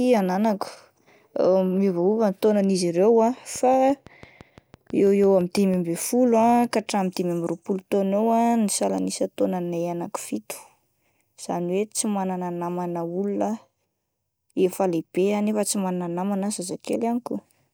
ananako miovaova ny taonan'izy ireo ah fa eo eo amin'ny dimy ambin'ny folo ka hatramin'ny dimy amby roapolo taona eo ah ny salan'isa taonanay anaky fito, izany hoe tsy manana namana olona efa lehibe ah nefa tsy manana namana zazakely ihany koa.